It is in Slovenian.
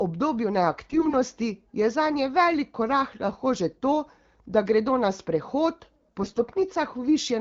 obdobju neaktivnosti, je zanje velik korak lahko že to, da gredo na sprehod, po stopnicah v višje